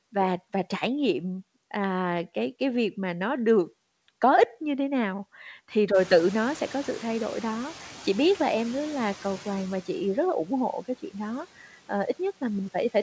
và và trải nghiệm, à, cái cái việc mà nó được có ích như thế nào, thì rồi tự nó sẽ có sự thay đổi đó. Chị biết là em rất là cầu toàn và chị rất là ủng hộ cái chuyện đó, ờ, ít nhất là mình phải phải